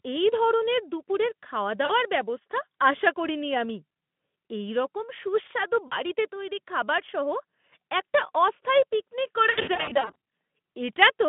এই ধরনের দুপুরের খাওয়াদাওয়ার ব্যবস্থা আশা করিনি আমি, এইরকম সুস্বাদু বাড়িতে তৈরি খাবার সহ একটা অস্থায়ী পিকনিক করার জায়গা! এটা তো